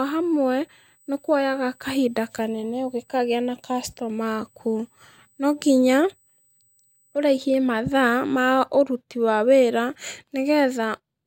hamwe nĩkuoyaga kahinda kanenen ũngikagĩa na customer aku, nonginya, ũrĩhie mathaa ma ũruti wa wĩra, nĩgetha